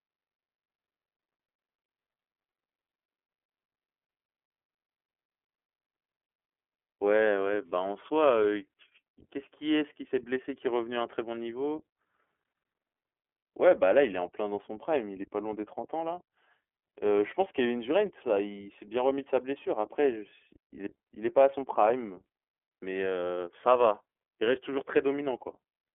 Ouais, ouais. Bah en soi, euh, qu'est-ce qui est-ce qui s'est blessé qui est revenu à un très bon niveau? Ouais, bah là, il est en plein dans son prime, il est pas loin des 30 ans, là. Euh, je pense que Kevin Durant, ça, il s'est bien remis de sa blessure. Après, je- il est, il est pas à son prime, mais euh, ça va. Il reste toujours très dominant, quoi.